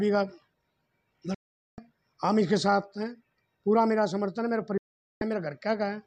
छवि का हम इसके साथ हैं पूरा मेरा समर्थन मेरे परिवार है मेरा घर का का है